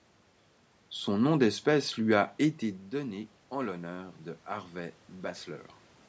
Son nom d'espèce lui a été donné en l'honneur de Harvey Bassler.